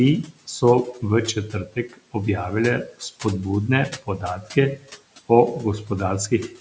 so v četrtek objavile spodbudne podatke o gospodarskih